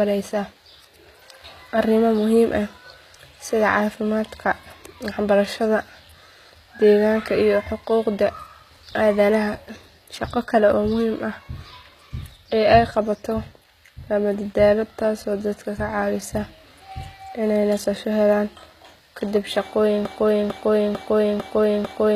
baraysa arrimo muhiim ah sida caafimaadka waxbarashada deegaanka iyo xuquuqda aadanaha shaqo kale oo muhiim ah ee ay qabato waa madadaalo taasoo dadka ka caawisa inay nasasho helaan kadib shaqooyin